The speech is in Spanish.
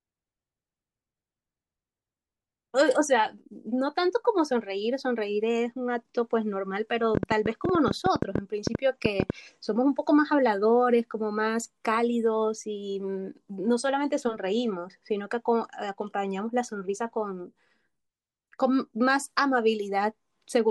o, o sea, no tanto como sonreír, sonreír es un acto pues normal, pero tal vez como nosotros, en principio que somos un poco más habladores, como más cálidos y mm, no solamente sonreímos, sino que aco- acompañamos la sonrisa con, con más amabilidad según